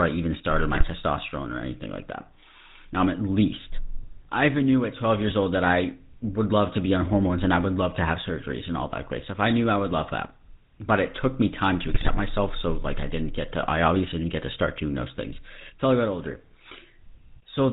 I even started my testosterone or anything like that. Now I'm um, at least. I even knew at 12 years old that I would love to be on hormones and I would love to have surgeries and all that great stuff. I knew I would love that. But it took me time to accept myself. So, like, I didn't get to, I obviously didn't get to start doing those things until I got older. So,